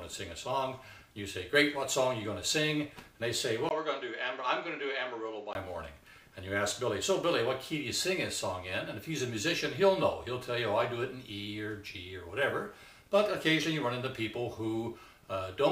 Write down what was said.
to sing a song. You say, great, what song are you going to sing? And they say, well, we're going to do, Amber I'm going to do Amarillo by morning. And you ask Billy, so Billy, what key do you sing his song in? And if he's a musician, he'll know. He'll tell you, oh, I do it in E or G or whatever. But occasionally you run into people who uh,